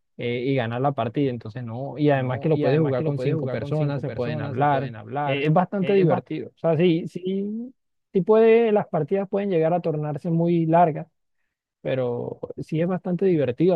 eh, y ganar la partida. Entonces, no. Y además que lo puedes jugar con cinco personas, se pueden hablar. eh, es bastante divertido. O sea, sí, sí, sí puede, las partidas pueden llegar a tornarse muy largas, pero sí es bastante divertido,